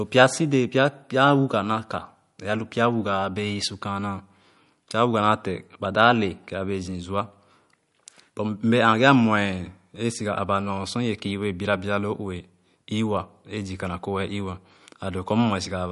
Loo pya si dee pya wuga na ka nor alu pya wuga a bee ii su kaana pya wuga na te ba dap le kere a bee zii zua mbee ããge amue ee siga aba nor sor i wee kii ue a bira bira loo uè ü-wa eezii ka na koh ee ü-wa a doo kor m mue siga